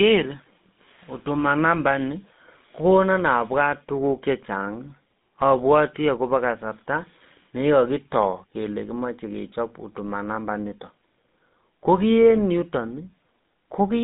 huduma nyumba initon kokonon abwati tuguk chechang abwati akoba kasarta nekikakito Kole kimache kechob huduma numba niton ko ki en yuton